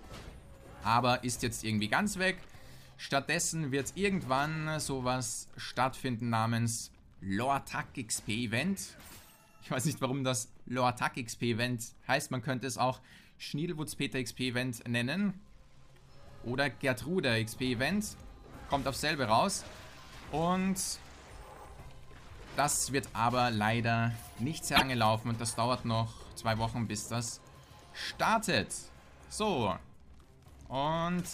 Aber ist jetzt irgendwie ganz weg. Stattdessen wird irgendwann sowas stattfinden namens Lore-Attack XP-Event. Ich weiß nicht, warum das Lore-Attack XP-Event heißt. Man könnte es auch Schniedelwutz-Peter XP-Event nennen. Oder Gertrude XP-Event. Kommt aufs selbe raus. Und das wird aber leider nicht sehr lange laufen und das dauert noch zwei Wochen, bis das startet. So. Und